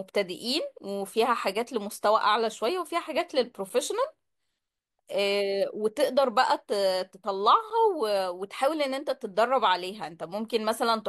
للمبتدئين وفيها حاجات لمستوى اعلى شوية وفيها حاجات للبروفيشنال آه، وتقدر بقى ت- تطلعها و- وتحاول ان انت تتدرب عليها انت ممكن مثلا